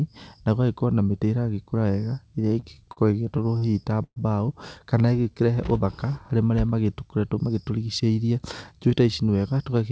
na gũgakorwo na mĩtĩ iragĩkũra wega ĩrĩa ĩngĩkorwo ĩgĩatũrwo hihi ta mbaũ, kana ĩgĩkĩrehe ũthaka harĩ marĩa magĩkoretwo magĩtũrigicĩirie, njũĩ ta ici nĩ wega